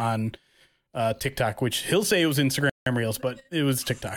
on uh, TikTok, which he'll say it was Instagram Reels, but it was TikTok.